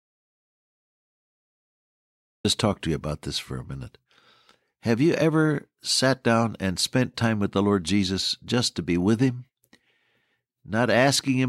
just talk to you about this for a minute. Have you ever sat down and spent time with the Lord Jesus just to be with Him? Not asking Him